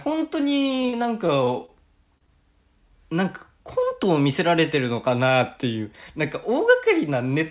本当になんか、なんかコントを見せられてるのかなっていう、なんか大掛かりなネ